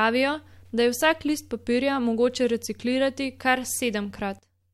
Pravijo, da je vsak list papirja mogoče reciklirati kar sedemkrat.